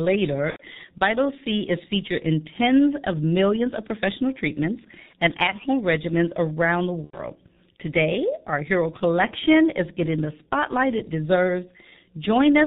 later, Vital C is featured in tens of millions of professional treatments and at home regimens around the world. Today, our Hero Collection is getting the spotlight it deserves. Join us